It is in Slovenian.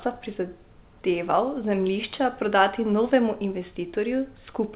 prizadeval zemljišča prodati novemu investitorju skupaj